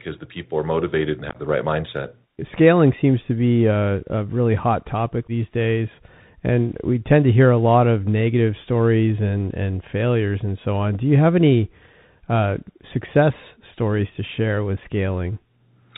because the people are motivated and have the right mindset. Scaling seems to be a, a really hot topic these days and we tend to hear a lot of negative stories and and failures and so on. Do you have any uh, success stories to share with scaling?